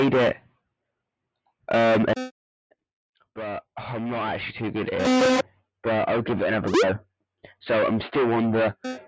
it, um, but I'm not actually too good at it. But I'll give it another go. So I'm still on the